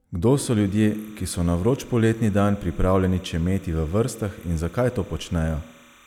Kdo so ljudje, ki so na vroč poletni dan pripravljeni čemeti v vrstah in zakaj to počnejo?